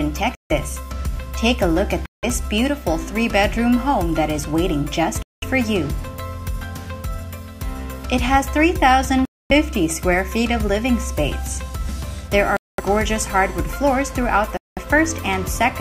Texas Take a look at this beautiful three-bedroom home that is waiting just for you. It has 3,050 square feet of living space. There are gorgeous hardwood floors throughout the first and second